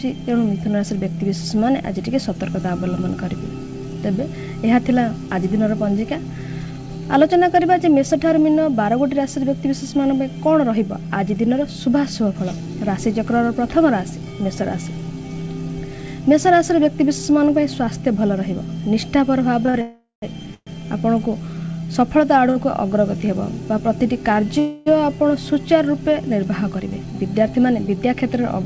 ତେଣୁ ମିଥୁନ ରାଶିର ବ୍ୟକ୍ତିବିଶେଷମାନେ ଆଜି ଟିକେ ସତର୍କତା ଅବଲମ୍ବନ କରିବେ ତେବେ ଏହା ଥିଲା ଆଜି ଦିନର ପଞ୍ଜିକା ଆଲୋଚନା କରିବା ଯେ ମେଷଠାରୁ ମିନ ବାରଗୋଟି ରାଶିର ବ୍ୟକ୍ତିବିଶେଷମାନଙ୍କ ପାଇଁ କ'ଣ ରହିବ ଆଜି ଦିନର ଶୁଭାଶୁଭ ଫଳ ରାଶିଚକ୍ରର ପ୍ରଥମ ରାଶି ମେଷ ରାଶି ମେଷ ରାଶିର ବ୍ୟକ୍ତିବିଶେଷମାନଙ୍କ ପାଇଁ ସ୍ୱାସ୍ଥ୍ୟ ଭଲ ରହିବ ନିଷ୍ଠାପର ଭାବରେ ଆପଣଙ୍କୁ ସଫଳତା ଆଡ଼କୁ ଅଗ୍ରଗତି ହେବ ବା ପ୍ରତିଟି କାର୍ଯ୍ୟ ଆପଣ ସୁଚାରୁ ରୂପେ ନିର୍ବାହ କରିବେ ବିଦ୍ୟାର୍ଥୀମାନେ ବିଦ୍ୟା କ୍ଷେତ୍ରରେ